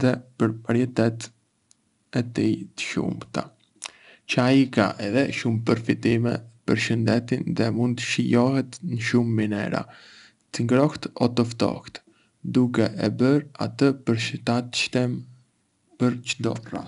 dhe për varietetet e tij të shumta. Çaji ka edhé shumë përfitime për shëndetin dhe mund të shijohet në shumë mënyra, të ngrohtë o të ftohtë, duke e bërë atë të përshtatshëm për çdo rast.